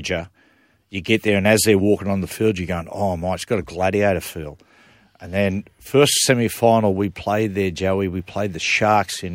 you get there, and as they're walking on the field, you're going, oh, my, it's got a gladiator feel. And then first semi final we played there, Joey. We played the Sharks in